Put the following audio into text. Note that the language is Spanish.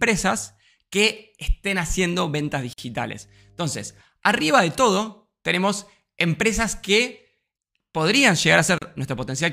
empresas que estén haciendo ventas digitales. Entonces, arriba de todo, tenemos empresas que podrían llegar a ser nuestro potencial